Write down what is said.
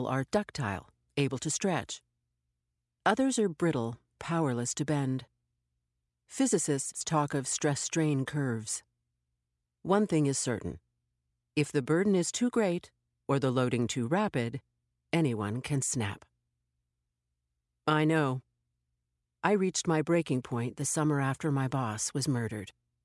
are ductile able to stretch. Others are brittle, powerless to bend. Physicists talk of stress strain curves. One thing is certain if the burden is too great or the loading too rapid, anyone can snap. I know. I reached my breaking point the summer after my boss was murdered.